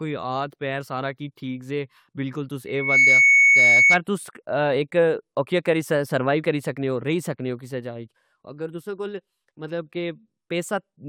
ناتھ پیر سارا کج ٹھیک دے سارا کج اے ون دہ .فر تساں اوکھیا کری تہ سروایو کری سکنے او رئی سکنے او اک جائی اپر۔ اگر تساں کول